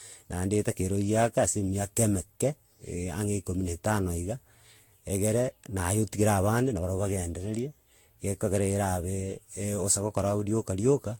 naende etakeire oyeake ase emiaka emeke, eeh ang'e ikomi na etano iga, egere naye otigere abande nabarabwo bagendererie, gekogera erabe osa gokora aud rioka rioka,